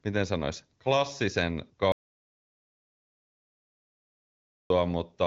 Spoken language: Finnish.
miten sanois, klassisen mutta